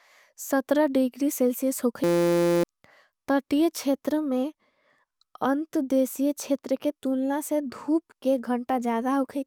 Degree Celsius होगी तटीये छेतर। में अन्त देशीये छेतर के तुलना से धूप के घंटा जादा होगी